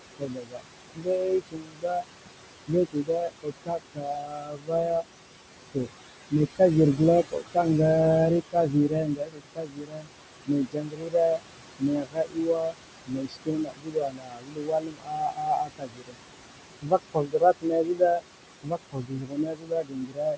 chu daga dagaci nda ci wude, ka wude kavaya nafa karine gwal ka gare kavire da kavire naya jarire naya ndiwe sikina na wathdile a aah kavire, vka b paha gra zu wude vka paha ga gra,